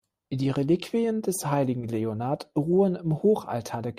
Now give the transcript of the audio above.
Die Reliquien des heiligen Leonhard ruhen im Hochaltar der